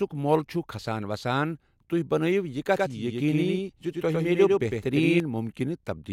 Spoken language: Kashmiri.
مۄل چھُ کھسان وسان، تُہی بنٲیو یہِ کَتھ ییٚقیٖنی زِ تۄہہِ میٛلٮ۪و بہتریٖن ممکنہِ تبدیٖلی